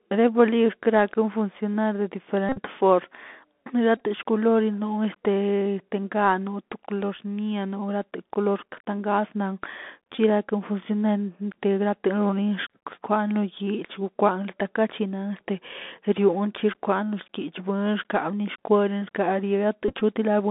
Rebolir krak funcionar de diferente form, lati shkolorin' este eten gaa no to kolor xniꞌa ora to kolor ntan gasnan, chilako funcionar nen de grate nonixkw lo yilch kwan takachina este, rion yirkwa norchi yerkam norkwera xga byegato chuli